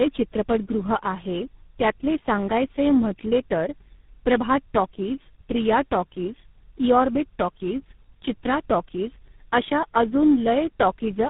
चित्रपटगृहं आहे त्यातले सांगायचे म्हटले तर प्रभात टॉकीज, प्रिया टॉकीज, ईऑरबीट टॉकीज, चित्रा टॉकीज अशा अजून लय टॉकीजं